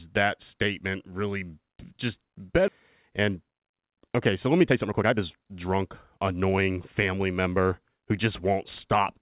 that statement really just better And okay, so let me tell you something real quick. I have this drunk, annoying family member who just won't stop